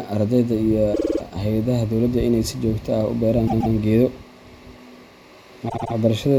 ardayda, iyo hay’adaha dowladda in ay si joogto ah u beeraan geedo. Waxbarashada